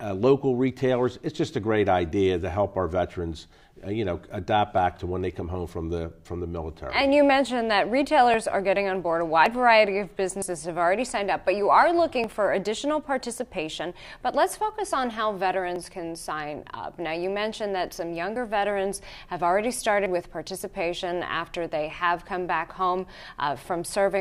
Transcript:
uh, local retailers. It's just a great idea to help our veterans uh, you know, adapt back to when they come home from the from the military. And you mentioned that retailers are getting on board. A wide variety of businesses have already signed up, but you are looking for additional participation. But let's focus on how veterans can sign up. Now, you mentioned that some younger veterans have already started with participation after they have come back home uh, from serving